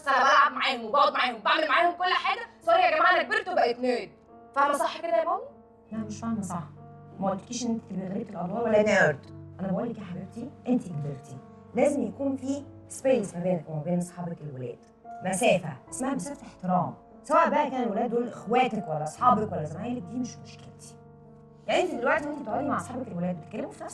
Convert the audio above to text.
سنه بلعب معاهم وبقعد معاهم بعمل معاهم كل حاجه سوري يا جماعه انا كبرت وبقيت نيرد فاهمه صح كده يا مامي لا مش فاهمه صح ما قلتكيش ان انت تبقي غريبه الادوار ولا نيرد انا بقول لك يا حبيبتي انت كبرتي لازم يكون في سبيس ما بينك وما بين اصحابك الولاد مسافه اسمها مسافه احترام سواء بقى كان الولاد دول اخواتك ولا اصحابك ولا زمايلك دي مش مشكلتي يعني انت دلوقتي وانت بتقعدي مع اصحابك الولاد بتتكلموا في نفس